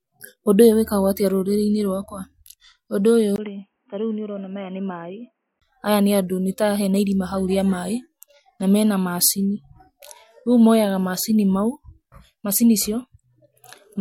ũndũ ũyũ wĩkagwo atĩa rũrĩrĩ-inĩ rwakwa? Ũndũ ũyũ rĩ, ta rĩu nĩ ũrona maya nĩ maĩ, aya nĩ andũ nĩ ta hena irima hau rĩa maĩ na mena macini. Rĩu moyaga macini mau, macini icio